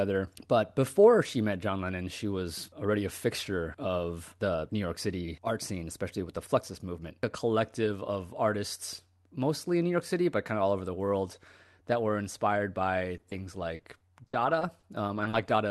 together. But before she met John Lennon, she was already a fixture of the New York City art scene, especially with the Fluxus movement, a collective of artists, mostly in New York City, but kind of all over the world, that were inspired by things like Dada. Um, and like